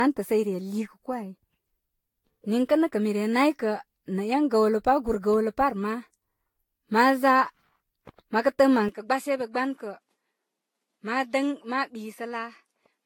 nantə sə i re lii kə koo ai. Niŋkə nə kə' mi re naykə nə en ɓəwb pa, gur gəwlə par ma, maza mə kə tərə mən kə gbasebe gban kə, ma dəŋ ma ɓisə laa.